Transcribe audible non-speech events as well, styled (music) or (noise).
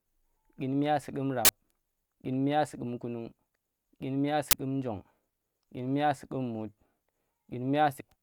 dyinmiyasi kum rab, dyinmiyasi ƙum kunung, dyinmiyasi ƙum njong, dyinmiyasi kum mut, (hesitation)